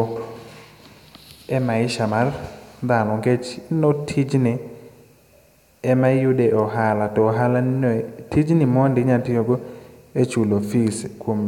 e maisha mar dhano nikech ineno tijni, ema iyude ohala, to ohalani no, tijni mondi inya tiyogo e chulo fees kuom